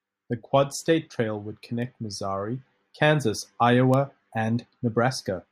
This "quad state" trail would connect Missouri, Kansas, Iowa, and Nebraska.